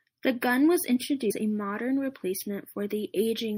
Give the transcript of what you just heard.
The gun was introduced a modern replacement for the aging